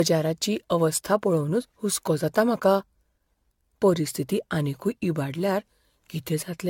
बजाराची अवस्था पळोवनूच हुस्को जाता म्हाका? परिस्थिती आनीकूय इबाडल्यार कितें जातलें